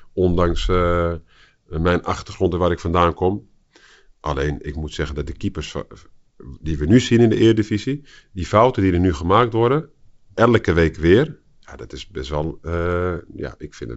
ondanks eh, mijn achtergrond en waar ik vandaan kom. Alleen, ik moet zeggen dat de keepers die we nu zien in de Eredivisie, die fouten die er nu gemaakt worden, elke week weer, ja, dat is best wel, eh, ja, ik vind het